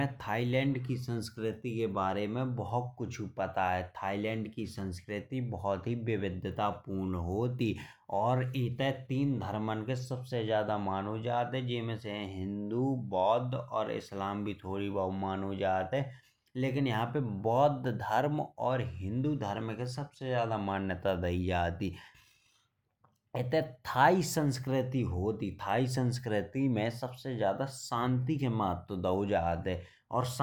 थाईलैंड की संस्कृति के बारे में बहुत कुछु पता है। थाईलैंड की संस्कृति बहुत ही विविधतापूर्ण होती इत्ते पे तीन धर्मन को सबसे ज्यादा मानो जात। हैजई में से है हिन्दु बौध इस्लाम भी थोड़ी बहुत मानो जात है। यहाँ पे बौध और हिन्दु धर्म को सबसे ज्यादा मान्यता दी जात है। यहाँ पे थाई संस्कृति होती है। थाई संस्कृति में सबसे ज्यादा शांति के महत्व दई जात हैऔर